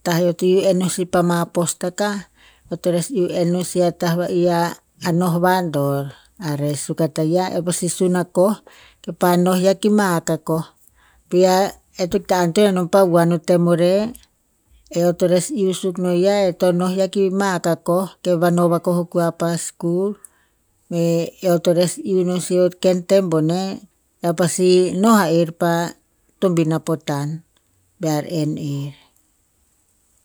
Tah eo to iuh enn no sih pa ma postakah, eo to iuh enn no sih a ta va'i a noh va dor, a ress. Suk a taiah, eh pasi sun akoh, kepa noh ya ki mahak akoh. Pi a, eh to ikta antoen non pa vuan o tem o reh. Eo to nes iuh suk nos ya, eh to noh ya ki mahak akoh, ke pa vano vakoh o kua pa skul. E- eo to nes iuh non sih o ken tem boneh, ear pasi noh arer pa tombina potan. Bear enn err.